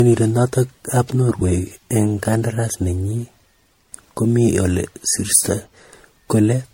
Urerenindet noto ab Norway eng kandaras nanyi komi ole sirst kole